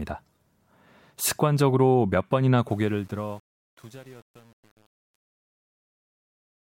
습관적으로 몇 번이나 고개를 들어 두 자리였던 붉은 숫자가 점점